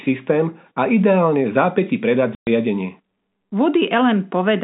systém a ideálne v zápäti predať zariadenie. Woody Ellen povedal,